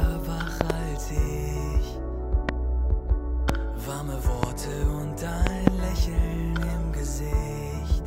wach als ich warme Worte und dein Lächeln im Gesicht.